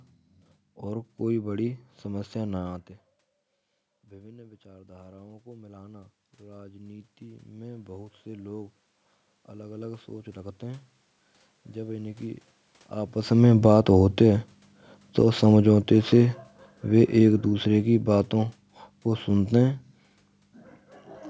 ho aur koi badi samasya na aate. Bibhinn vichardharaon ko milana rajniti mein bahut se log alag alag soch rakhte hain jab inki aapas mein baat hote to samjhote se vah ek dusre ki baton ko sunte hain